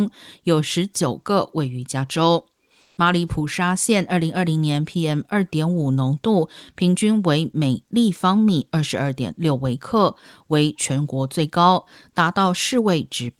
有十九个位于加州。马里普沙县二零二零年 PM 二点五浓度平均为每立方米二十二点六微克，为全国最高，达到世卫指